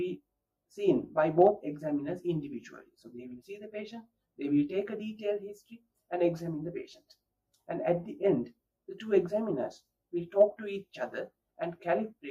be seen by both examiners individually. So they will see the patient, they will take a detailed history and examine the patient. And at the end, the two examiners will talk to each other and calibrate